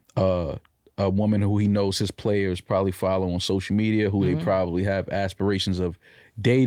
uh, a woman who he knows his players probably follow on social media, who mm-hmm. they probably have aspirations of